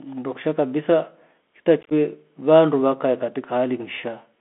Ndo kishaa kabisa hitakie wandu wakae katika hali shaa heee.